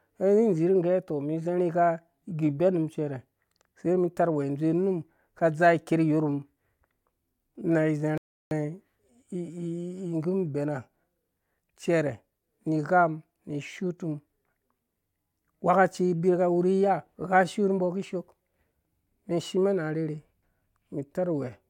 zi dzir ngɛ tɔ mi zarhi gha igu iben mum cɛrɛ sei mum tarh uwɛdzo we unum ka dza ikerh iyorh mum na zarha igum ibena cɛrɛ nu igha nu ishutum agwhekaci bika whrhi iya gha shur mbɔ kishoo mɛm shimɛm na arherhe mum tarh uwe,